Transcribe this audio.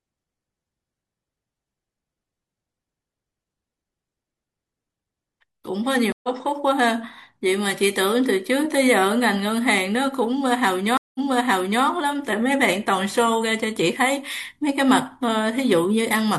cũng có nhiều góc khuất quá ha vậy mà chị tưởng từ trước tới giờ ở ngành ngân hàng nó cũng ờ, hào nhoáng lắm tại mấy bạn toàn show ra cho chị thấy mấy cái mặt ờ, thí dụ như ăn mặc